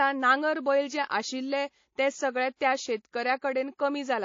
नांगर बैल जे आशिल्ले, ते सगळे त्या शेतकऱ्या कडेन कमी जालात.